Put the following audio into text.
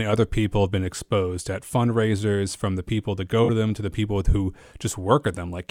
other people have been exposed at fundraisers from the people that go to them to the people who just work at them, like